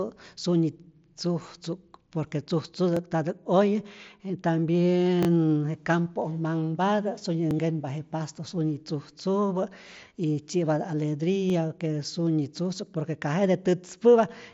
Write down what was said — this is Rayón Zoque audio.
sunyi tzujtzu por que tzujtzutä'k ntatä'k oye, y tambien je campo'oj manhpatä, sunyi nkenpa je pasto, sunyi tzuntzupä y tzyipatä aledriya que sunyi tzujtzu, por que ka jete tätzpä'pa